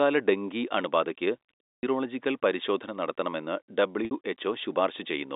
Dengue അണുബാധയ്ക്ക് serological പരിശോധന നടത്തണമെന്ന് ഡബ്ള്യു.എച്.ഒ. ശുപാർശ ചെയ്യുന്നു.